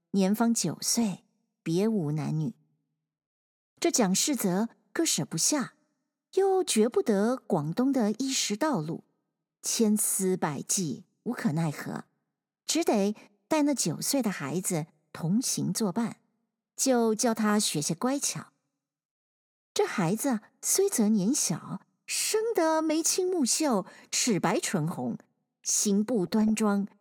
年方九岁，别无男女。这蒋世则割舍不下，又绝不得广东的衣食道路，千思百计，无可奈何，只得带那九岁的孩子同行作伴，就教他学些乖巧。这孩子虽则年小，生得眉清目秀，齿白唇红，形步端庄。